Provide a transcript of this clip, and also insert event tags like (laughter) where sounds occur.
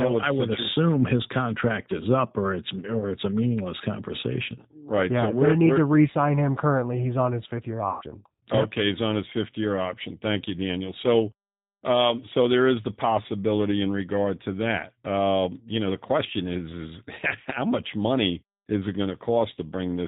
well, know. I, I would assume his contract is up, or it's or it's a meaningless conversation. Right. Yeah, so we they need to re-sign him. Currently, he's on his fifth year option. Yep. Okay, he's on his fifth year option. Thank you, Daniel. So, um, so there is the possibility in regard to that. Um, you know, the question is, is (laughs) how much money is it going to cost to bring this